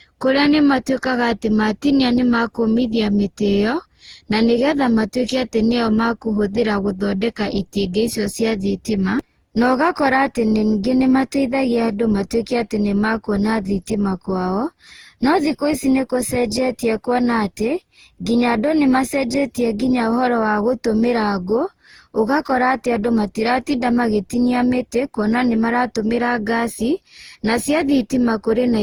kũrĩa nĩ matuĩkaga atĩ matinia nĩ mekũmithia mĩtĩ ĩyo, na nĩgetha matuĩke atĩ nĩyo mekũhũthĩra gũthondeka itingĩ icio cia thitima, na ũgakora atĩ ningĩ nĩ mateithagia andũ matuĩke atĩ nĩ mekuona thitima kwao, no thikũ ici nĩ gũcenjetie kũona atĩ, nginya andũ nĩ macenjetie ngina ũhoro wa gũtũmĩra ngũ, ũgakora atĩ andũ matiratinda magĩtinia mĩtĩ, kuona nĩ maratũmĩra ngaci, nacio thitima kũrĩ na